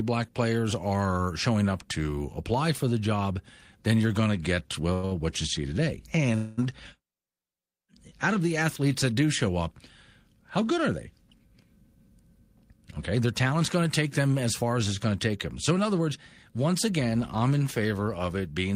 black players are showing up to apply for the job, then you're going to get, well, what you see today. And out of the athletes that do show up, how good are they? Okay, their talent's going to take them as far as it's going to take them. So, in other words, once again, I'm in favor of it being